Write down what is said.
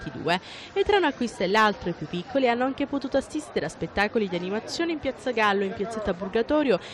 22 e tra un acquisto e l'altro i più piccoli hanno anche potuto assistere a spettacoli di animazione in Piazza Gallo, in Piazzetta Purgatorio